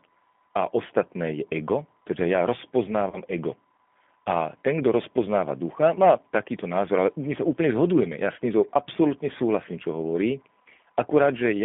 a ostatné je ego, teda ja rozpoznávam ego. A ten, kto rozpoznáva ducha, má takýto názor, ale my sa úplne zhodujeme. Ja s týmto absolútne súhlasím, čo hovorí. Akurát, že